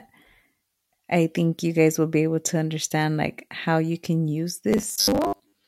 I think you guys will be able to understand like how you can use this tool.